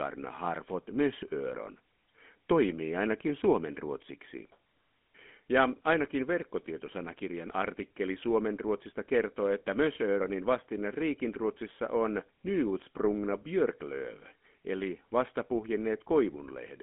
harfot öron. Toimii ainakin suomen ruotsiksi. Ja ainakin verkkotietosanakirjan artikkeli Suomen Ruotsista kertoo, että Mösööronin vastine Riikinruotsissa on Nyutsprungna Björklöv, eli vastapuhjenneet koivunlehdet.